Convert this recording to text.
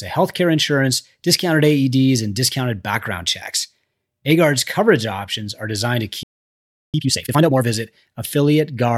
to healthcare insurance, discounted AEDs, and discounted background checks. AGuard's coverage options are designed to keep you safe. To find out more, visit